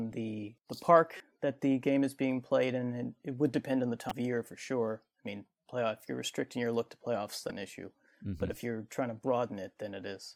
the the park that the game is being played, and it, it would depend on the time of year for sure. I mean, playoff. If you're restricting your look to playoffs, an issue. Mm-hmm. But if you're trying to broaden it, then it is.